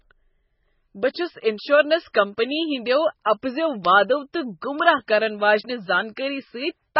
بہٕ چُھس insurance company ہٕندیو اپزیو وادَو تہٕ گمراہ کرن واجنِہ زانکٲری سۭتۍ